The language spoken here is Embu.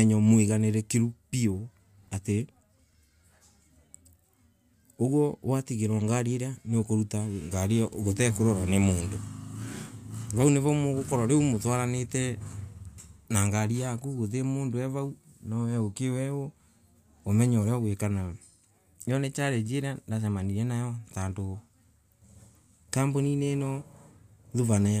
mwiganiriru piu, ati uguo watigirwa ngari ina nuukuruta ngari iyo gutai na kororua ni mundu. Vau nivo mugukorwo nu mutwaranite na ngari yaku. guti mundu e vau na ukiuga umenye uria ugwika nayo lo nii challenge iria ndasemanirie nayo, tondu company indo